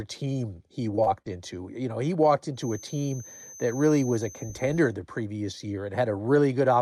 team he walked into. You know, he walked into a team that really was a contender the previous year and had a really good